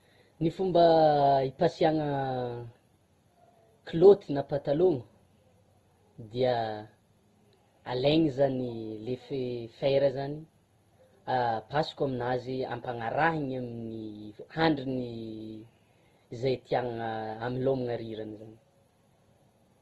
Ny fomba hipasiana kilôty na patalôno, dia alaina zany le fera zany hapasoka aminazy ampanarahany amin'ny handriny zay tiana hamilômana rirany zany.